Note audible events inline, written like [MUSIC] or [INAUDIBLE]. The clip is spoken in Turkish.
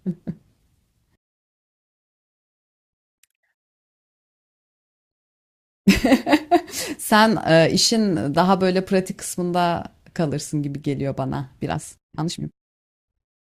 [LAUGHS] Sen e, işin daha böyle pratik kısmında kalırsın gibi geliyor bana biraz. Yanlış mıyım?